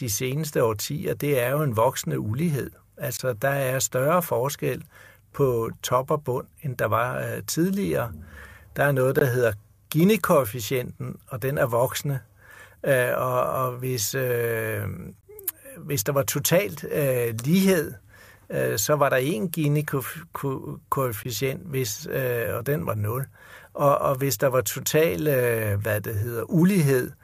de seneste årtier, det er jo en voksende ulighed. Altså, der er større forskel på top og bund, end der var øh, tidligere. Der er noget, der hedder Gini-koefficienten, og den er voksende. Øh, og og hvis, øh, hvis der var totalt øh, lighed, øh, Øh, så var der en Gini-koefficient, hvis, øh, og den var 0. Og, og hvis der var total, øh, hvad det hedder, ulighed,